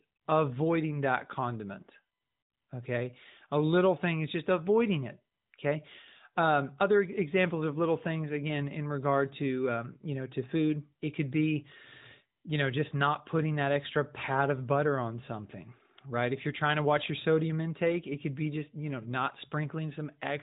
avoiding that condiment. Okay. A little thing is just avoiding it. Okay. Um, other examples of little things, again, in regard to, um, you know, to food, it could be, you know, just not putting that extra pat of butter on something right? If you're trying to watch your sodium intake, it could be just, you know, not sprinkling some